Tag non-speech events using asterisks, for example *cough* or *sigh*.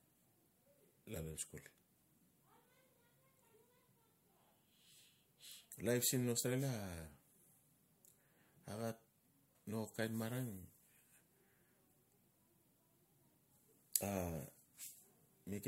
la ian skul *noise* liap siin australia a gat no kain marang a makim